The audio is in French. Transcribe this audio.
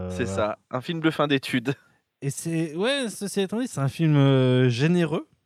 c'est ça, un film de fin d'études. Et c'est, ouais, c'est c'est un film généreux.